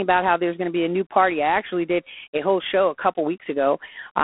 about how there's going to be a new party. I actually did a whole show a couple weeks ago,